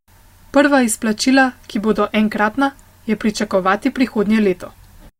Prva izplačila, ki bodo enkratna, je pričakovati prihodnje leto.